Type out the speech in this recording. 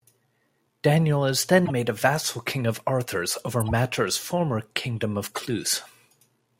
Daniel is then made a vassal-king of Arthur's over Matur's former Kingdom of Cluse.